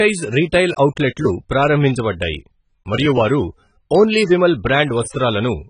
retail అవుట్లెట్లు ప్రారంభించబడ్డాయి మరియు వారు ఓన్లీ విమల్ బ్రాండ్ వస్త్రాలను